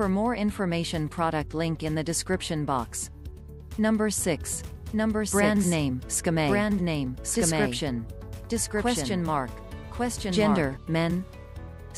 For more information product link in the description box. Number 6. Brand name, SKMEI. Description. Question mark. Gender, men.